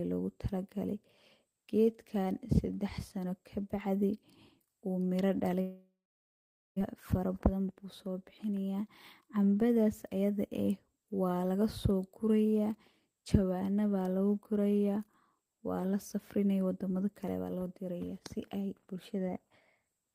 logu tala gale. Gedkaan seddex sano ka bacdi wuu mira dhalinayaa, fara badan buu soo bixinayaa, camabadaas ayada eh waa lagasoo gurayaa, jawaanna baa lagu gurayaa, waa la safrinayaa waddama kale baa loo dirayaa si ay bulshada